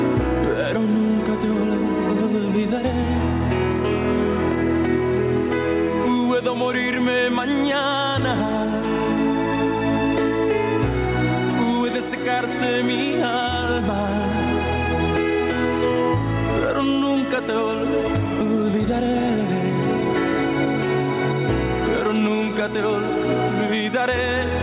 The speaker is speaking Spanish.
Pero nunca te olvidaré. Puedo morirme mañana. Puede secarse mi alma nunca te olvidaré. Pero nunca te olvidaré.